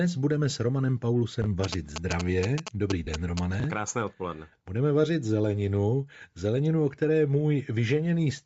budeme s Romanem Paulusem vařit zdravě. Dobrý den, Romane. Krásné odpoledne. Budeme vařit zeleninu. Zeleninu, o které můj vyženěný